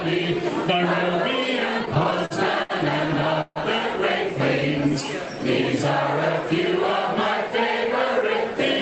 Nairobi and Poznan and